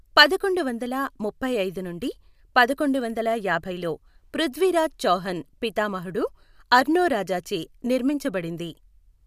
పదకొండు వందల ముప్పై ఐదు నుండి పదకొండు వందల యాభైలో పృథ్వీరాజ్ చౌహాన్ పితామహుడు అర్నోరాజాచే నిర్మించబడింది.